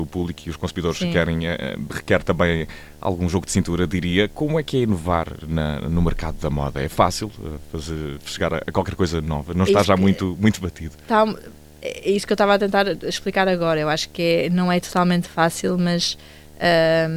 público e os consumidores Sim. querem, uh, requer também algum jogo de cintura, diria. Como é que é inovar na, no mercado da moda? É fácil uh, fazer, chegar a, a qualquer coisa nova? Não é está já muito, muito batido? Está, é isso que eu estava a tentar explicar agora. Eu acho que é, não é totalmente fácil, mas um,